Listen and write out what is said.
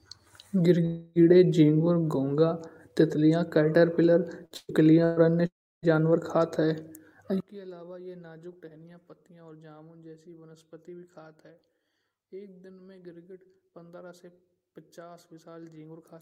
गिरगिट कीड़े झिंगुर घोंघा तितलिया करतल पिलार छिपकलिया और अन्य जनवर खात है। इके अलावा येह नाजुक टहनिया पत्तिया और जामुन जैसे बनस्पतिया भी खात है। एक दिन म गिरगिट पंद्रह से पचास वे साल झिंगुर खा सकत